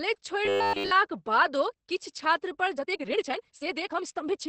छोड़िकऽ गेलाक बादो किछु छात्रपर जतेक ऋण छनि से देखि हम स्तम्भित छी।